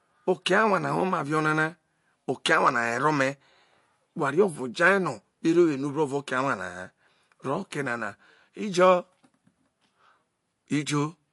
oke awana wo ma vi on ena oke awa na were ome oware ọvọ ja ye nọ me ro wọ enu bro evao oke awa na ha rọ ho oke nana ijo ijo